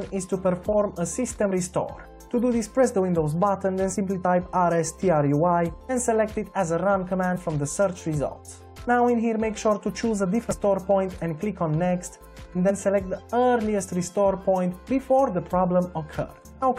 is to perform a system restore. To do this, press the Windows button, then simply type rstrui and select it as a run command from the search results. Now in here, make sure to choose a different restore point and click on next and then select the earliest restore point before the problem occurred. Now